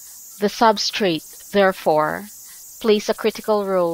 The substrate, therefore, plays a critical role